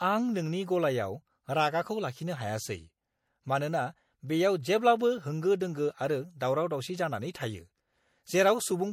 आं नोंनि गलायाव रागाखौ लाखिनो हायासै, मानोना बेयाव जेब्लाबो होंगो-दोंगो आरो दावराव-दावसि जानानै थायो, जेराव